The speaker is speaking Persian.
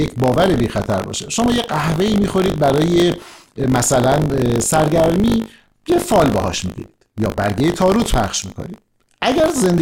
یک باور بی خطر باشه شما یه قهوه ای میخورید برای مثلا سرگرمی یه فال باهاش میگیرید یا برگه تاروت پخش میکنید اگر